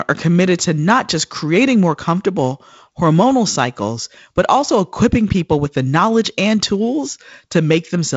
are committed to not just creating more comfortable hormonal cycles, but also equipping people with the knowledge and tools to make themselves